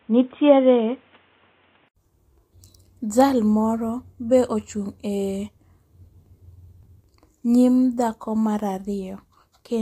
Nitiere jal moro be ochung' e nyim dhako mar ariyo